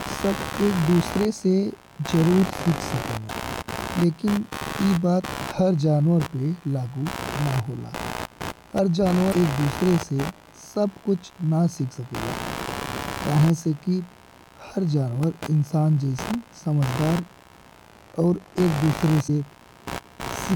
सब एक दूसरे से जरूर सीख सकेना, लेकिन ई बात हर जानवर पे लागू ना होला। हर जानवर एक दूसरे सब कुछ ना सीख सकेला, काहे से कि हर जानवर इंसान जइसन समझदार और एक दूसरे से